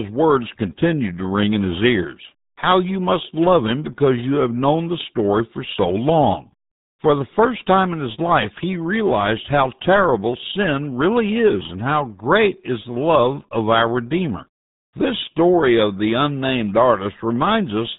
words continued to ring in his ears. How you must love him, because you have known the story for so long. For the first time in his life, he realized how terrible sin really is and how great is the love of our Redeemer. This story of the unnamed artist reminds us